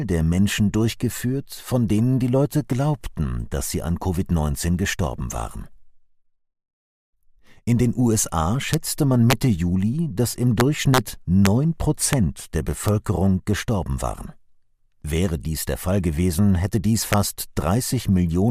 der Menschen durchgeführt, von denen die Leute glaubten, dass sie an Covid-19 gestorben waren. In den USA schätzte man Mitte Juli, dass im Durchschnitt 9 Prozent der Bevölkerung gestorben waren. Wäre dies der Fall gewesen, hätte dies fast 30 Millionen